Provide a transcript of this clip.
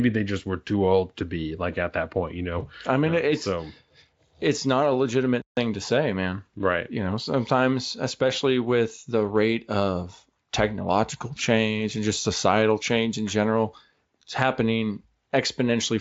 they just were too old to be, like, at that point, you know? I mean, uh, it's. So. It's not a legitimate thing to say, man. Right. You know, sometimes, especially with the rate of technological change and just societal change in general, it's happening exponentially